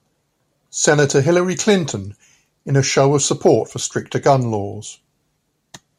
Senator Hillary Clinton in a show of support for stricter gun laws.